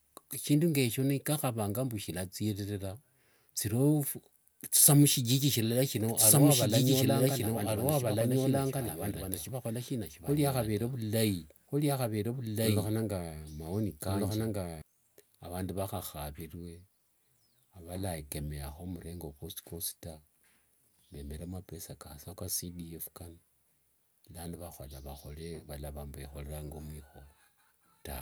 shindu ngeshio nikakhava mbu shilachiririra mshijiji shilala shino alio wavalanyulanga navandi vano shivakhola shina sivanyola taa. Khuliakhavere vilai, khulondekhana nende maoni kange avandu vakhakhavirue avalekemea mrengo kwosi kwosi taa. Nemberi mapesa kasa ka cdf kano nilano lano vakhola mbu ekhoreranga mwikho